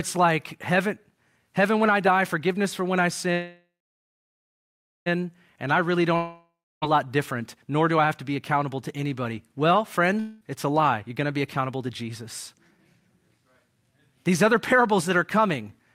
it's like heaven, heaven when I die, forgiveness for when I sin, and I really don't lot different, nor do I have to be accountable to anybody. Well, friends, it's a lie. You're going to be accountable to Jesus. These other parables that are coming